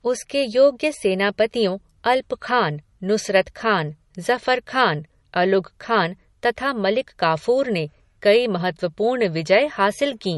उसके योग्य सेनापतियों अल्पखान, नुसरत खान, ज़फ़र ख़ान, अलुग़खान तथा मलिक काफ़ूर ने कई महत्त्वपूर्ण विजय हासिल कीं।